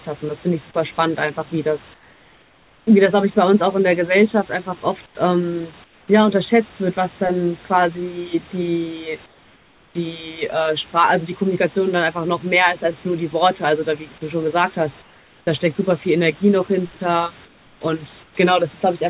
hast und das finde ich super spannend einfach, wie das Wie das, glaube ich, bei uns auch in der Gesellschaft einfach oft ähm, ja, unterschätzt wird, was dann quasi die, die äh, Sprache, also die Kommunikation dann einfach noch mehr ist als nur die Worte. Also da, wie du schon gesagt hast, da steckt super viel Energie noch hinter. Und genau, das ist, glaube ich,